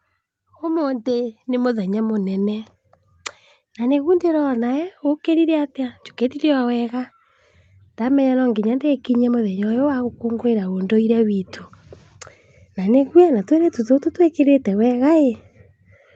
''Ũmũthĩ nĩ mũthenya mũnene, na nĩguo ndĩrona ee, ũkĩrire atĩ? njũkĩrire owega, ndamenya nonginya ndĩkinyie mũthenya ũyũ wagũkũngũĩra ũndũire witũ, na nĩguĩ na tũirĩtu tũtũ twĩkĩrĩte wega ĩ